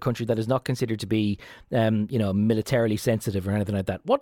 country that is not considered to be, um, you know, militarily sensitive or anything like that, what